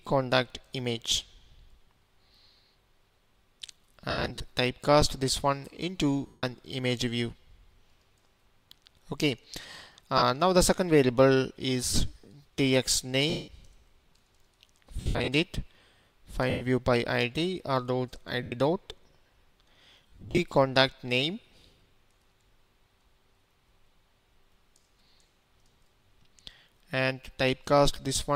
image and typecast this one into an image view okay uh, now the second variable is tx name find it find view by id R uh, dot id dot the name and typecast this one